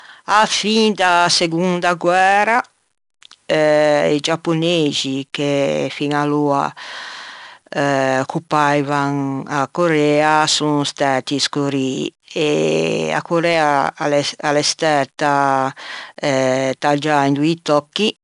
A-a fin da segonda guæra i giaponeixi che fin à aloa occupavan a Corea, son stæti scorrî e a Corea a l'é stæta taggiâ in doî tòcchi